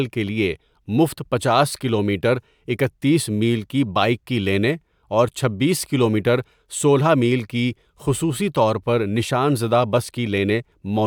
کے لیے مفت پنچاس کلومیٹر اکتیس میل کی بائیک کی لینیں اور چھبیس کلومیٹر سولہ میل کی خصوصی طور پر نشان زدہ بس کی لینیں